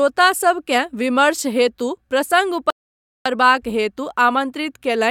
श्रोता सभकेँ विमर्श हेतु प्रसङ्ग उपस्थित करबाक हेतु आमन्त्रित कयलनि